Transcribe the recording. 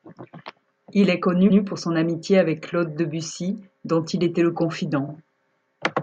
Il est connu pour son amitié avec Claude Debussy, dont il était le confident.